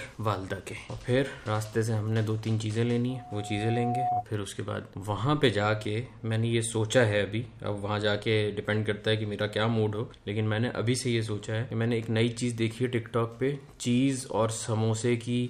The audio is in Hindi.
वालदा के और फिर रास्ते से हमने दो तीन चीज़ें लेनी है वो चीज़ें लेंगे और फिर उसके बाद वहाँ पे जाके मैंने ये सोचा है अभी अब वहाँ जाके डिपेंड करता है कि मेरा क्या मूड हो लेकिन मैंने अभी से ये सोचा है कि मैंने एक नई चीज़ देखी है टिकटॉक पे चीज़ और समोसे की